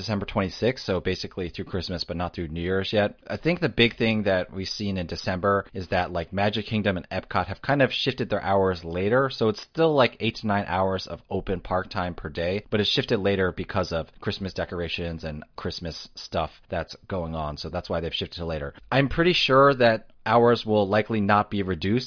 December 26th, so basically through Christmas, but not through New Year's yet. I think the big thing that we've seen in December is that like Magic Kingdom and Epcot have kind of shifted their hours later, so it's still like eight to nine hours of open park time per day, but it's shifted later because of Christmas decorations and Christmas stuff that's going on, so that's why they've shifted to later. I'm pretty sure that hours will likely not be reduced,